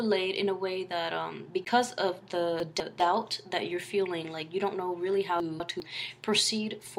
delayed in a way that um, because of the the doubt that you're feeling like you don't know really how to proceed